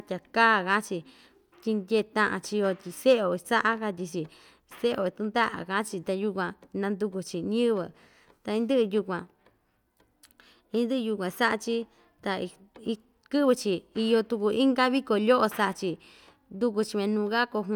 kaa kaꞌan‑chi tyintyee taꞌan chii‑yo tyi seꞌe‑yo isaꞌa katyi‑chi seꞌe‑yo tɨndaꞌa kaꞌa‑chi ta yukuan nanduku‑chi ñiyɨvɨ ta indɨꞌɨ yukuan indɨꞌɨ yukuan saꞌa‑chi ta iig ikɨꞌvɨ‑chi iyo tuku inka viko lyoꞌo saꞌa‑chi nduku‑chi minuu‑ka kojuntu